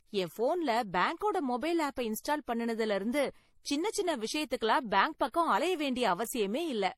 என் ஃபோன்ல பேங்க்கோட மொபைல் ஆப்பை இன்ஸ்டால் பண்ணுனதுல இருந்து, சின்ன சின்ன விஷயத்துக்குலாம் பேங்க் பக்கம் அலைய வேண்டிய அவசியமே இல்ல.